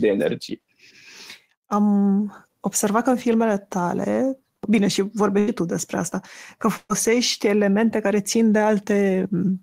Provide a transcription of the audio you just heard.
de energie. Am observat că în filmele tale, bine, și vorbești și tu despre asta, că folosești elemente care țin de alte